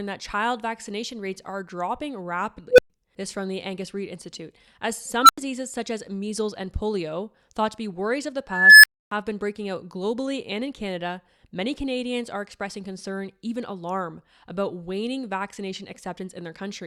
that child vaccination rates are dropping rapidly. This from the Angus Reid Institute. As some diseases such as measles and polio, thought to be worries of the have been breaking out globally and in Canada, many Canadians are expressing concern, even alarm, about waning vaccination acceptance in their country.